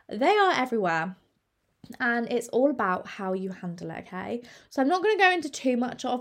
They are everywhere. And it's all about how you handle it, okay? So I'm not going to go into too much of